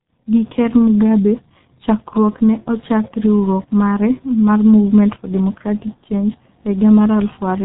gi Ker Mugabe chakruok ne ochak riwruok mare mar 'movement for democratic change' e higa mar aluf